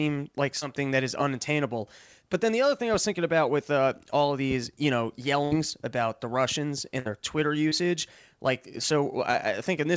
seem like something that is unattainable. But then the other thing I was thinking about with uh, all of these, you know, yellings about the Russians and their Twitter usage. Like, so I, I think in this